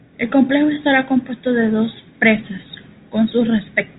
El complejo estará compuesto de dos presas con sus respectivos